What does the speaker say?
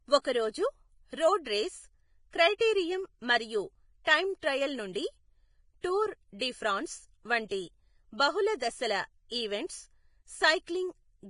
ఒకరోజు road race, criterium మరియు time trial నుండి టూర్ డి ఫ్రాన్స్ వంటి బహుళ దశల ఈవెంట్స్, సైక్లింగ్